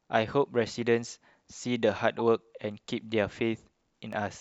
I hope residents see the hard work and keep their faith in us